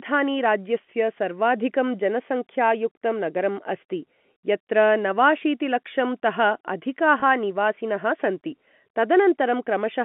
राजधानी राज्यस्य सर्वाधिकं जनसंख्यायुक्तं नगरम् अस्ति यत्र नवाशीतिलक्षं तः अधिकाः निवासिनः सन्ति, तदनन्तरं क्रमशः